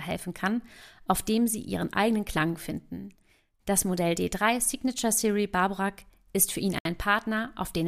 verhelfen kann, auf dem sie ihren eigenen Klang finden. Das Modell D3 Signature Series Barbrak ist für ihn ein Partner, auf den